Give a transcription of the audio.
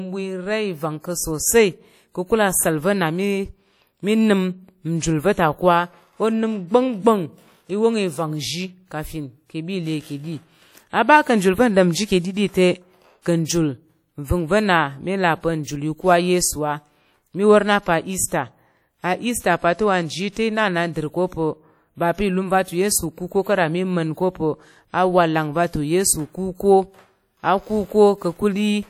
ɓu i ra i vang pa̱ sosai. Ka̱kul asa̱l va̱ na mí mí nəm njul va̱ ta ko á. Onəm gba̱nggba̱ng i wong i vang nzhi ka fin ki i ɓi i le ki ɗi. A ɓa ka̱ njul va̱ n ɗom ji ki ɗiɗi te ka̱ njul nvəng va̱ na mí là pa̱ njul ikú ayesu á. Mí wor na pa̱ aista, aista pa te wa nji yi te na nnandər ko pa̱ ba pi ilum va ta uyesu kú ko ka̱t ama i ma̱n ko pa̱ awalang va ta uyesu kú ko, akú ka̱ ka̱kul yi